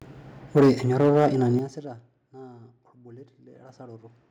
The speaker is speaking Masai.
Ore enyorrata ina niyasita naa olbolet lerasaroto.